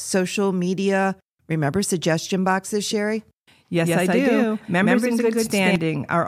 social media. Remember suggestion boxes, Sherry? Yes, I do. Members in good standing are